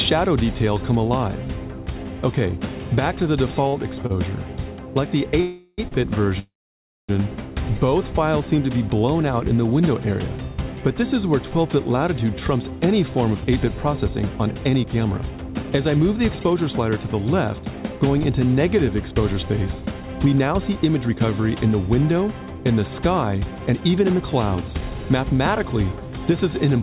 shadow detail come alive. Okay, back to the default exposure. Like the 8-bit version, both files seem to be blown out in the window area. But this is where 12-bit latitude trumps any form of 8-bit processing on any camera. As I move the exposure slider to the left, going into negative exposure space, we now see image recovery in the window, in the sky, and even in the clouds. Mathematically, this is an